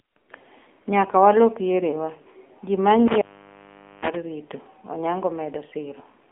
nyaka walok yorewa, jii mang'iyo rito, Onyango omedo siro